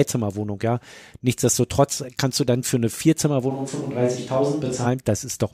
Zweizimmerwohnung, ja. Nichtsdestotrotz kannst du dann für eine Vierzimmerwohnung 35.000 bezahlen, das ist doch